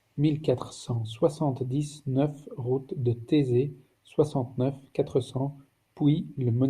mille quatre cent soixante-dix-neuf route de Theizé, soixante-neuf, quatre cents, Pouilly-le-Monial